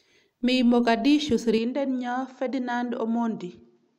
Mii Mogadishu sirindetnyo Ferdinand Omondi